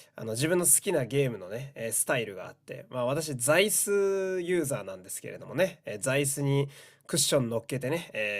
あの自分の好きなゲームのね、えスタイルがあって、まあ私、座椅子ユーザーなんですけれどもね、え座椅子にクッション乗っけてね、え